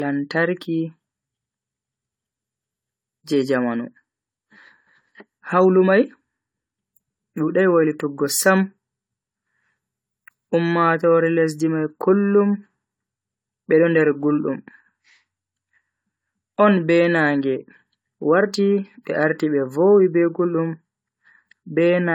lantarki je jamanu. Hawlu mai dudai wailutuggo Sam ummatoore lesdi mai kullum bedo nder guldum on be nage warti be arti be vowi be guldum be